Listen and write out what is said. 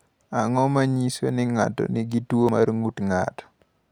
Ang’o ma nyiso ni ng’ato nigi tuwo mar ng’ut ng’ato?